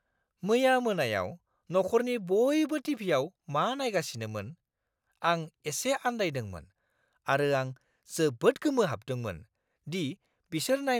मैया मोनायाव नखरनि बयबो टिभिआव मा नायगासिनोमोन, आं एसे आन्दायदोंमोन आरो आं जोबोद गोमोहाबदोंमोन दि बिसोर